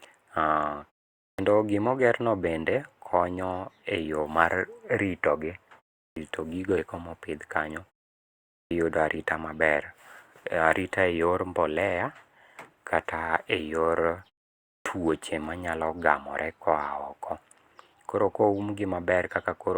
Kendo gima ogerno bende, konyo e yo mar rito gi , rito gigo eko ma opidh kanyo. Giyudo arita maber. Arita e yor mbolea, kata e yor twoche manyalo gamore koa oko. Koro koum gi maber kaka koro